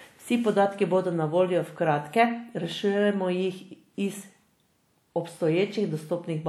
Vsi podatki bodo na voljo v kratkem, rešujemo jih iz obstoječih dostopnih